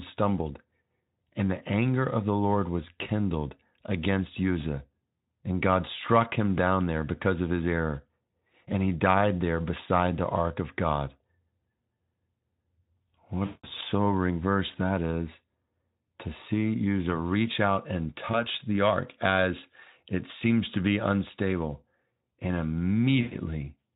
stumbled. And the anger of the Lord was kindled against Uzzah, and God struck him down there because of his error, and he died there beside the ark of God. What sobering verse that is to see Uzzah reach out and touch the ark as it seems to be unstable. And immediately